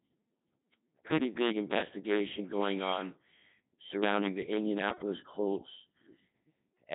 pretty big investigation going on surrounding the Indianapolis Colts